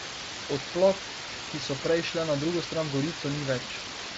Odplak, ki so prej šle na drugo stran v Gorico, ni več.